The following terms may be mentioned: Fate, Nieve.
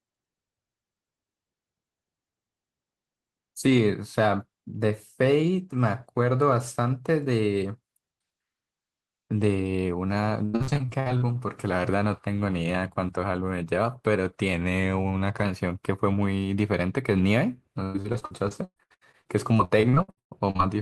Sí, o sea, de Fate me acuerdo bastante de una, no sé en qué álbum, porque la verdad no tengo ni idea cuántos álbumes lleva, pero tiene una canción que fue muy diferente, que es Nieve, no sé si la escuchaste, que es como techno o más